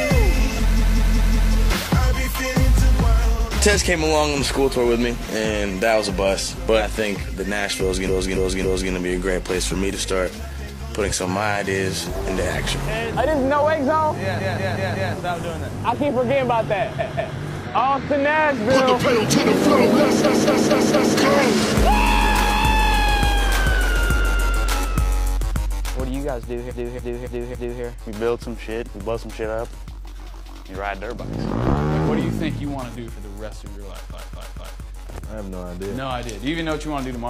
Cortez came along on the school tour with me, and that was a bust. But I think that Nashville is going to be a great place for me to start putting some of my ideas into action. I didn't know X Zone? Yeah, stop doing that. I keep forgetting about that. Off to Nashville. Put the pedal to the floor, let's go. What do you guys do here? We build some shit, we bust some shit up, we ride dirt bikes. What do you think you want to do for the rest of your life? I have no idea. No idea. Do you even know what you want to do tomorrow?